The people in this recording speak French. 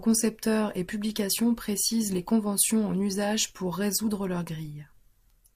concepteurs et publications précisent les conventions en usage pour résoudre leurs grilles.